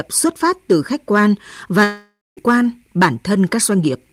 xuất phát từ khách quan và quan bản thân các doanh nghiệp.